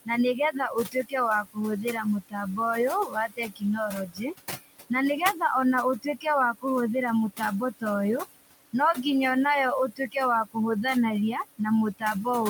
na nĩgetha ũtuĩke wa kũhũthĩra mũtambo ũyũ wa tekinoronjĩ, na nĩgetha ona ũtuĩke wa kũhũthĩra mũtambo ta ũyũ , nonginya onawe ũtuĩke wa kũhũthanĩria na mũtambo